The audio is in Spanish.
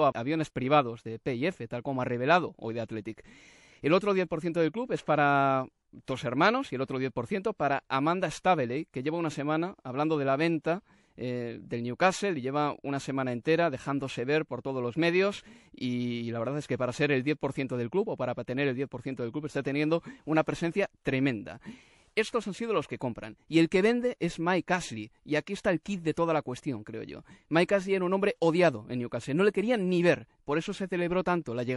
aviones privados de PIF, tal como ha revelado hoy de Athletic. El otro 10% del club es para dos hermanos y el otro 10% para Amanda Staveley, que lleva una semana hablando de la venta eh, del Newcastle y lleva una semana entera dejándose ver por todos los medios y, y la verdad es que para ser el 10% del club o para tener el 10% del club está teniendo una presencia tremenda. Estos han sido los que compran. Y el que vende es Mike Ashley. Y aquí está el kit de toda la cuestión, creo yo. Mike Ashley era un hombre odiado en Newcastle. No le querían ni ver. Por eso se celebró tanto la